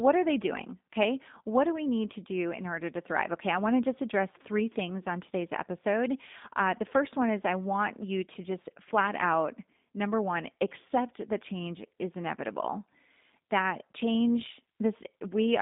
what are they doing? Okay? What do we need to do in order to thrive? Okay, I want to just address three things on today's episode. Uh, the first one is I want you to just flat out number one, accept that change is inevitable. That change this we